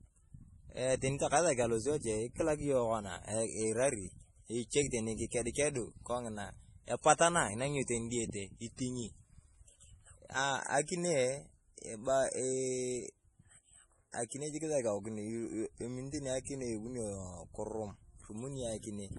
tani takae kisaki alosit oche ikilak kona irari kicheki teni kekidukedu epatana enang’i iyong tani deyete akineee mmm eee akine jik esaki iyong akikokin nebunio kurum